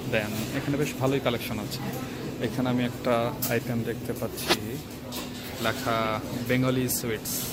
দেন এখানে বেশ ভালোই কালেকশন আছে এখানে আমি একটা আইটেম দেখতে পাচ্ছি লেখা বেঙ্গলি সুইটস